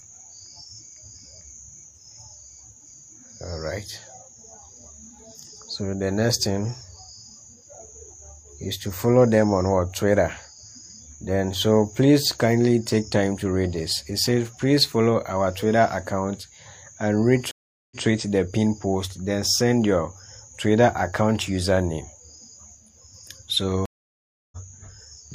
all right so the next thing is to follow them on what twitter then so please kindly take time to read this it says please follow our twitter account and retweet the pin post then send your twitter account username so